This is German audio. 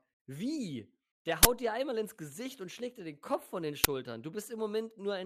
wie? Der haut dir einmal ins Gesicht und schlägt dir den Kopf von den Schultern. Du bist im Moment nur ein